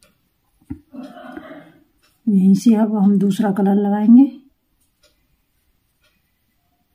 यहीं से अब हम दूसरा कलर लगाएंगे